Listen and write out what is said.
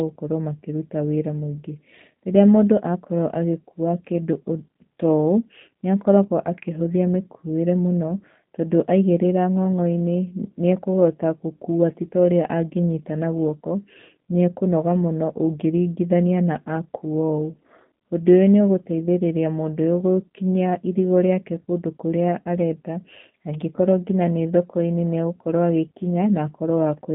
gũkorwo makĩruta wĩra mũĩngĩ. Rĩrĩa mũndũ akorwo agĩkuua kĩndũ ta ũũ nĩ akoragwo akĩhũthia mĩkuuĩre mũno tondũ aigĩrĩra ng'ong'o-inĩ nĩ ekũhota gũkuua ti ta ũrĩa angĩnyita na guoko nĩ ekũnoga mũno ũngĩringithania na akuua ũũ. Ũndũ ũyũ nĩ ũgũteithĩrĩria mũndũ ũyũ gũkinyia irigũ rĩake kũndũ kũrĩa arenda, angĩkorwo nginya nĩ thoko-inĩ nĩ agũkorwo agĩkinya na akorwo wa